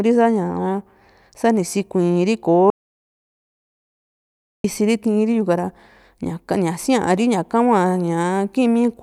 nuri sañaa sani sikuiri koo kisiri tiiri kayu ra ñaka ñak ña síari ñaka hua ñaa kimí